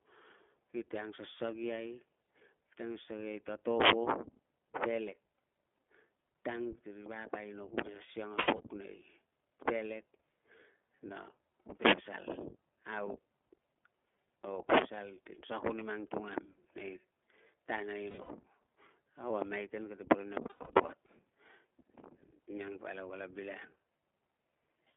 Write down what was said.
kite angsasagiai, kite angsasagiai ta tovo pelek, a dang ti ri vap aino. Ku mas asiang na pok nei pelek na kute pasal aut or kute pasal tin sangu ni mang tungam nei tan aino. Au a maiten kate boro i nap ti ka buat. Nang palau kala bilangang.